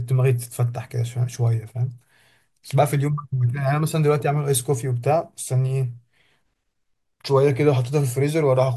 دماغي تتفتح كده شويه شوية، فاهم بس بقى في اليوم يعني انا مثلا دلوقتي اعمل ايس كوفي وبتاع استنيه شويه كده وحطيتها في الفريزر واروح